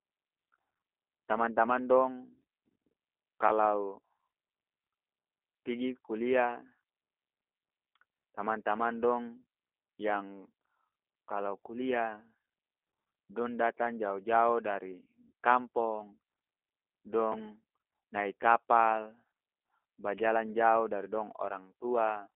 tamang-tamang dong kalau pigi kuliah tamang-tamang dong yang kalo kuliah dong datang jao-jao dari kampong, dong nae kapal, bajalang jao dari dong orang tua,